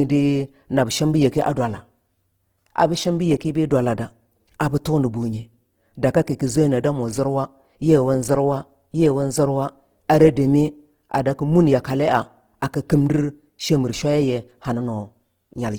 nyidi ab shimbu yake a dwala abii shimbu ayake bii dwala da ar bii tuna bunye daka kiki zene damu zirwa, yiwunzirwa yiwun zirwo ara dami a daki mun ya kalia aki kimdir shimir shwaya yi hani nu nyal